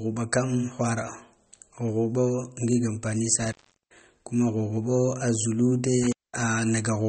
ghuɓghuɓa kama whara gh uɓgluɗo ngig ampani kuma ghubghubo a zuluwude a niga